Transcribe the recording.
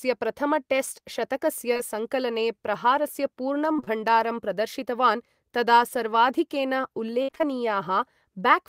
प्रथम टेस्ट् शतकस्य सङ्कलने प्रहारस्य पूर्णं भण्डारं प्रदर्शितवान्, तदा सर्वाधिकेन उल्लेखनीयाः ब्याक्